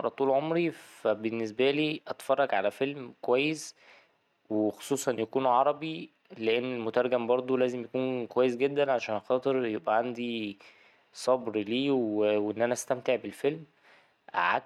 اقرا طول عمري فا بالنسبالي أتفرج على فيلم كويس وخصوصا يكون عربي لأن المترجم بردو لازم يكون كويس جدا عشان خاطر يبقى عندي صبر ليه وإن أنا أستمتع بالفيلم عكس